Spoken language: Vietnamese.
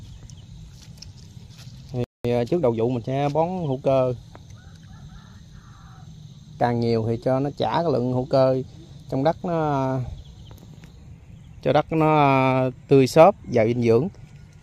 thì ờ, trước đầu vụ mình sẽ bón hữu cơ càng nhiều thì cho nó trả cái lượng hữu cơ trong đất nó cho đất nó ờ, tươi xốp và dinh dưỡng